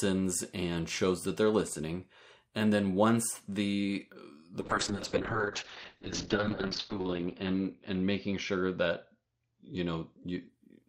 listens and shows that they're listening, and then once the the person that's been hurt is done unspooling and and making sure that you know you